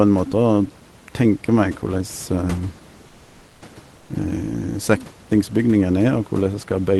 en måte å tenke meg korleis setningsbygningen er, og korleis jeg skal